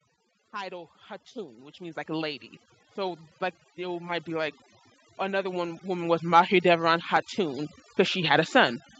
title Hatun, which means like lady. So like they might be like Another one woman was Mahir Devan Hatun because she had a son,